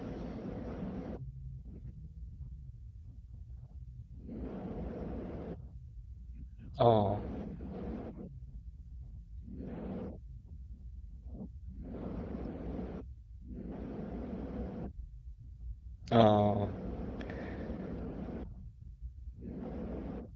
ああ、ああ、